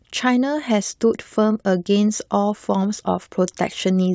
China has stood firm against all forms of protectionism